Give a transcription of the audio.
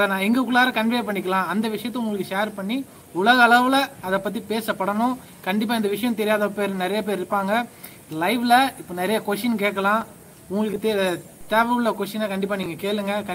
நான் எங்களுக்குள்ளார கன்வே பண்ணிக்கலாம் அந்த விஷயத்த உங்களுக்கு ஷேர் பண்ணி உலக அளவில் அதை பற்றி பேசப்படணும் கண்டிப்பாக இந்த விஷயம் தெரியாத பேர் நிறைய பேர் இருப்பாங்க லைவில் இப்போ நிறைய கொஷின் கேட்கலாம் உங்களுக்கு தெ தேவையுள்ள கொஷினை கண்டிப்பாக நீங்கள் கேளுங்க